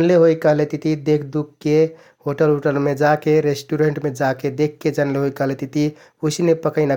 होइ कहलेतिति देखदुखके, होटल उटलमे जाके, रेष्‍टुरेन्टमे जाके देखके जनले होइ कहलेतिति उइसने पकैना